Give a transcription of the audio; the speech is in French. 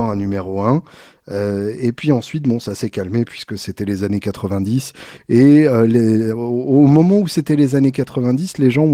un numéro 1. Euh, et puis ensuite, bon, ça s'est calmé puisque c'était les années 90. Et euh, au moment où c'était les années 90, les gens